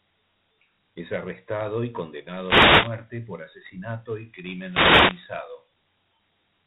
Es arrestado y condenado a muerte por asesinato y crimen organizado.